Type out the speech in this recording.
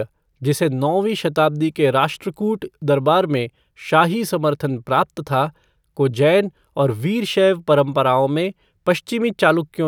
जिसे नौवीं शताब्दी के राष्ट्रकूट दरबार में शाही समर्थन प्राप्त था, को जैन और वीरशैव परंपराओं में पश्चिमी चालुक्यों